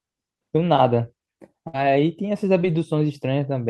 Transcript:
do nada. Aí tem essas abduções estranhas também